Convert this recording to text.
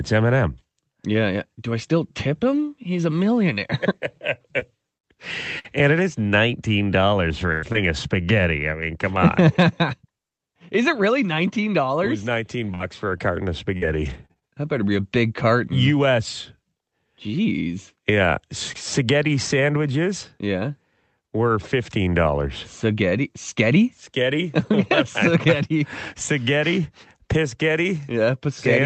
it's Eminem. Yeah, yeah. Do I still tip him? He's a millionaire. and it is $19 for a thing of spaghetti. I mean, come on. is it really $19? It was 19 bucks for a carton of spaghetti. That better be a big carton. U.S. Jeez. Yeah. S- spaghetti sandwiches. Yeah were fifteen dollars. Spaghetti, sketty, sketty, spaghetti, spaghetti, pisgetti, yeah, pisgetti,